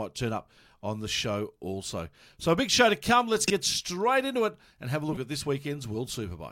might turn up on the show also. So, a big show to come. Let's get straight into it and have a look at this weekend's World Superbikes.